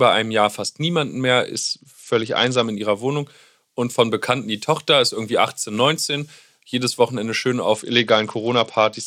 einem Jahr fast niemanden mehr, ist völlig einsam in ihrer Wohnung und von Bekannten die Tochter ist irgendwie 18, 19, jedes Wochenende schön auf illegalen Corona-Partys